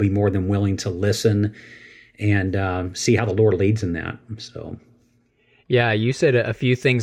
be more than willing to listen and um, see how the Lord leads in that. So. Yeah, you said a few things